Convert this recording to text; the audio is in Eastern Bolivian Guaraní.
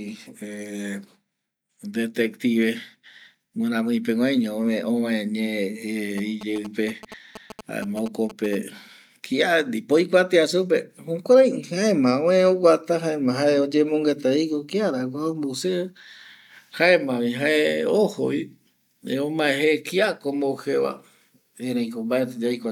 detective guramui peguaiño ovae ñe iyeipe jaema jokope kia nipo oikuatia supe, jaema öe oguata jaema je oyemongueta oiko, kiara ome kua seve jaema vi jae ojovi omae je kia ko ombou je va.